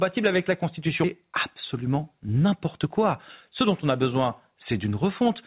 compatible avec la Constitution. C'est absolument n'importe quoi. Ce dont on a besoin, c'est d'une refonte,